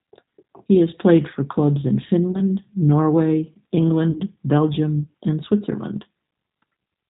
He has played for clubs in Finland, Norway, England, Belgium and Switzerland.